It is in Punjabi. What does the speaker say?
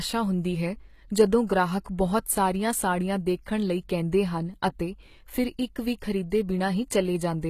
ਹੁੰਦੀ ਹੈ ਜਦੋਂ ਗ੍ਰਾਹਕ ਬਹੁਤ ਸਾਰੀਆਂ ਸਾੜੀਆਂ ਦੇਖਣ ਲਈ ਕਹਿੰਦੇ ਹਨ ਅਤੇ ਫਿਰ ਇੱਕ ਵੀ ਖ਼ਰੀਦੇ ਬਿਨਾਂ ਹੀ ਚੱਲੇ ਜਾਂਦੇ